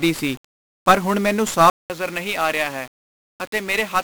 ਸੀ ਪਰ ਹੁਣ ਮੈਨੂੰ ਸਾਫ਼ ਨਜ਼ਰ ਨਹੀਂ ਆ ਰਿਹਾ ਹੈ ਅਤੇ ਮੇਰੇ ਹੱਥ